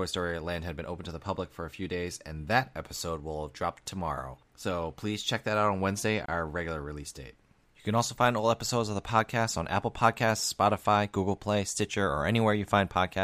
Story Land had been open to the public for a few days, and that episode will drop tomorrow. So please check that out on Wednesday, our regular release date. You can also find all episodes of the podcast on Apple Podcasts, Spotify, Google Play, Stitcher, or anywhere you find podcasts.